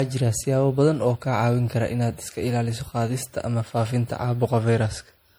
jira siyaabo badan oo kaa caawin kara inaad iska ilaaliso qaadista ama faafinta caabuqa fayraska.